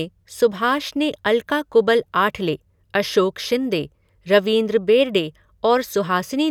सुभाष ने अलका कुबल आठले, अशोक शिंदे, रवींद्र बेर्डे और सुहासिनी